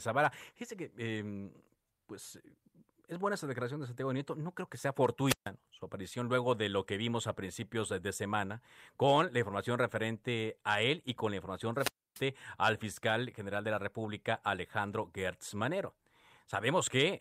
Zavala. Fíjese que, em, pues es buena esa declaración de Santiago Nieto, no creo que sea fortuita su aparición luego de lo que vimos a principios de semana con la información referente a él y con la información al fiscal general de la República Alejandro Gertz Manero. Sabemos que